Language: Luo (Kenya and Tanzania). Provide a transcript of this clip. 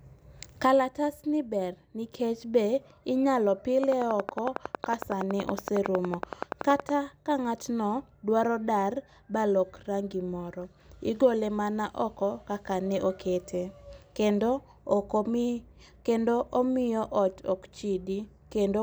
Kalatasni ber nikech inyalo pile oko ka sane oserumo kata ka ng'atno dwaro dar balok rangi moro igole mana oko kaka ne okete kendo okomi, kendo omiyo ot ok chidi kendo